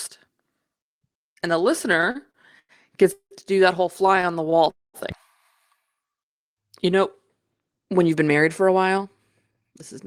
And the listener gets to do that whole fly on the wall thing. You know, when you've been married for a while, this is